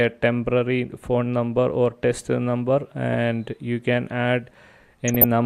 a temporary phone number or test number and you can add any